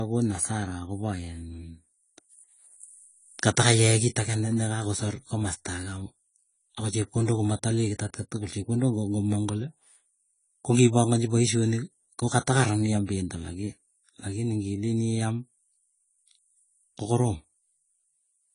kokakonin hasara akopoin kataka iae kiit agee nekakosor komasta agee amuu. Akot chepkondok komatalekit atkatugul chepkondok ngomong kole kongipanganchi paisyoniki, ko katakaran iam pendo lakini, lakini ngilen iam ko korom.